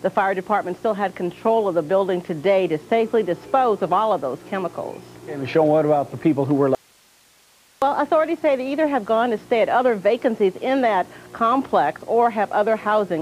The fire department still had control of the building today to safely dispose of all of those chemicals. And Michelle, what about the people who were left Well, authorities say they either have gone to stay at other vacancies in that complex or have other housing